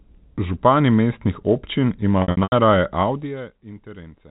Župani mestnih občin imajo najraje audije in terence.